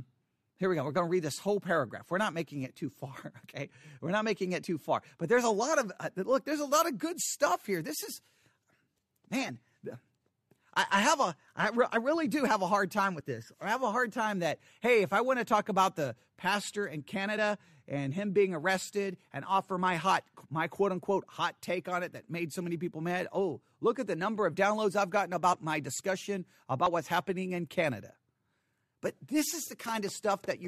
here we go. We're going to read this whole paragraph. We're not making it too far, okay? We're not making it too far. But there's a lot of uh, look, there's a lot of good stuff here. This is man, I, have a, I, re- I really do have a hard time with this. I have a hard time that, hey, if I want to talk about the pastor in Canada and him being arrested and offer my hot, my quote unquote hot take on it that made so many people mad, oh, look at the number of downloads I've gotten about my discussion about what's happening in Canada. But this is the kind of stuff that you